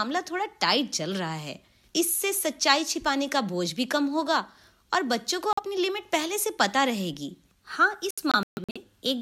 मामला थोड़ा टाइट चल रहा है इससे सच्चाई छिपाने का बोझ भी कम होगा और बच्चों को अपनी लिमिट पहले से पता रहेगी हाँ इस मामले में एक